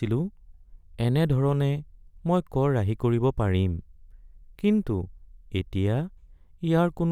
এনেধৰণে মই কৰ ৰাহি কৰিব পাৰিম, কিন্তু এতিয়া ইয়াৰ